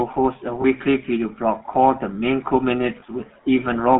co-hosts a weekly video blog called the "Minko Minute" with Evan